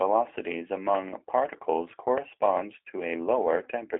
velocities among particles corresponds to a lower